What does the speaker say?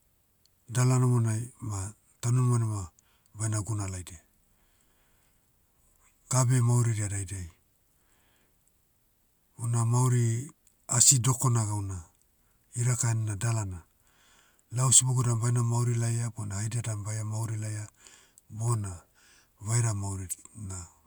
Dala namonai ma, taunimanima, baina guna laidia. Gabe mauridia daidai. Una mauri, asi dokona gauna, iraka henina dalana. Lau sibogu dan baina mauri laia bona haidia dan baie mauri laia, bona, vaira mauri, na